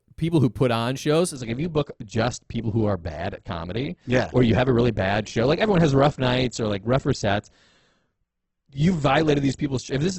people who put on shows is like if you book just people who are bad at comedy, yeah, or you have a really bad show, like everyone has rough nights or like rougher sets. You violated these people's. If this